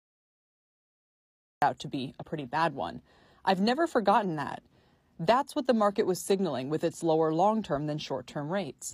out to be a pretty bad one. I've never forgotten that. That's what the market was signaling with its lower long term than short term rates.